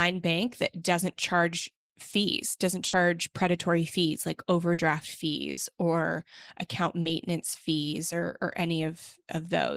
bank that doesn't charge fees, doesn't charge predatory fees like overdraft fees or account maintenance fees or, or any of, of those.